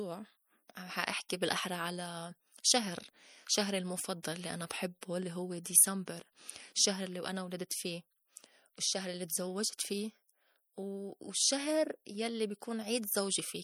حا أحكي بالأحرى على شهر شهري المُفضّل الّي أنا بحبّو اللّي هوّ December الشّهر الّي أنا ولدت في، والشّهر الّي تزوّجت في، و والشّهر يلّي بيكون عيد زوجي في